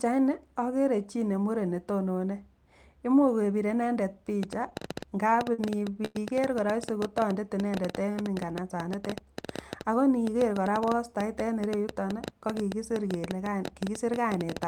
pichaini okeree chii nemuren netonone, imuuch kebiree inendet picha ngab inikeer koroisi ko tondet inendet en nganasitet, ak ko indikeer kora postait en ireyuton ko kikisir kainetab chito,